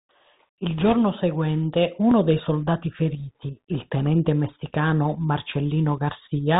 Il giorno seguente uno dei soldati feriti, il tenente messicano Marcellino Garcia,